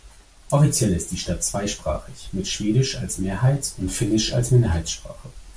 Offiziell ist die Stadt zweisprachig mit Schwedisch als Mehrheits- und Finnisch als Minderheitssprache.